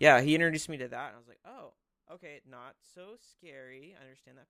yeah, he introduced me to that, and I was like, oh, okay, not so scary. I understand that